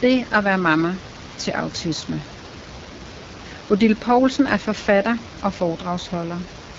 det at være mamma til autisme. Odile Poulsen er forfatter og foredragsholder.